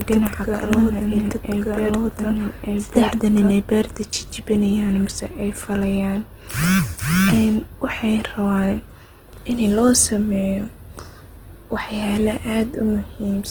dinaca kalenah sedaxda nin ay berta jajabinayan mise aay fajayan, waxay raban ini losameyo waxyalo aad umuhimsan,